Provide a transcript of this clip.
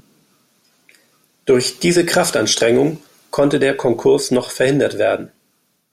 Durch diese Kraftanstrengung konnte der Konkurs noch verhindert werden.